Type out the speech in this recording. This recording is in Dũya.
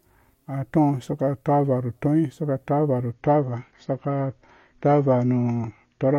utoõ isoka utɔɔva nu utɔɔnyi isoka utɔɔva nu utɔɔva isoka uɔɔva nu utɔɔrok